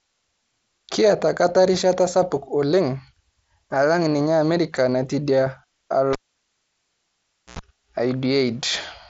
Keeta katar erishata sapuk oleng' alang' ninye Amerika natii edia alo Al-Udaid